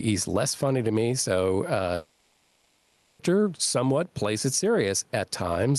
he's less funny to me. So, uh, character somewhat plays it serious at times